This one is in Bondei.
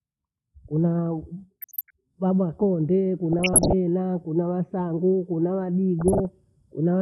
Kunaa vavakondee, kuna wabena, kuna wasangu, kuna wadigo, kuna